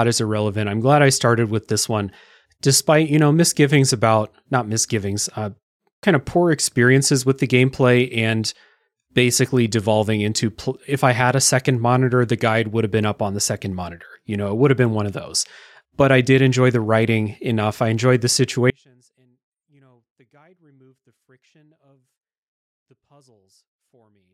is irrelevant, I'm glad I started with this one, despite you know misgivings about not misgivings, uh, kind of poor experiences with the gameplay and basically devolving into pl- if I had a second monitor, the guide would have been up on the second monitor. You know, it would have been one of those. But I did enjoy the writing enough. I enjoyed the situations,